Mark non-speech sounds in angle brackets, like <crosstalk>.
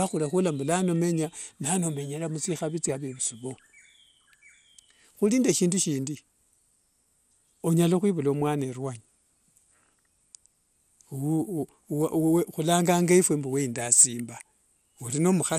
nivakhulekhula mbulano menya vilai nilano omenyere muthi khavi thia vevusi voo khuli nende shindu shindi onyala khwevula omwana eruanyi <hesitation> khulanga mbwefwe indasimba. Olimukhasi